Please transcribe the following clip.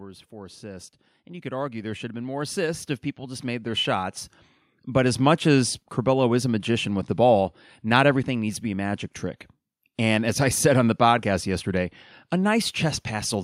four assists, and you could argue there should have been more assists if people just made their shots but as much as Curbelo is a magician with the ball, not everything needs to be a magic trick. And as I said on the podcast yesterday, a nice chess pass will